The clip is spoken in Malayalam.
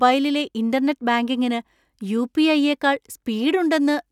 മൊബൈലിലെ ഇന്‍റർനെറ്റ് ബാങ്കിങ്ങിനു യു.പി.ഐ.യേക്കാൾ സ്പീഡ് ഉണ്ടെന്നു